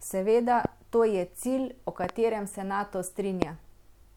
Seveda, to je cilj, o katerem se Nato strinja.